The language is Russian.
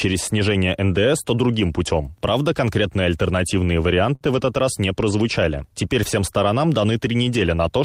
через снижение НДС, то другим путем. Правда, конкретные альтернативные варианты в этот раз не прозвучали. Теперь всем сторонам даны три недели на то,